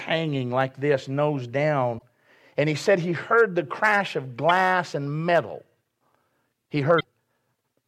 hanging like this, nose down. And he said he heard the crash of glass and metal. He heard